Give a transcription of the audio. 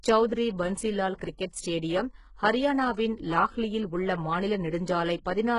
Chaudhary Bansi Lal cricket stadium ஹரியானாவின் லாஹ்லியில் உள்ள மாநில நெடுஞ்சாலை பதினாறுக்கு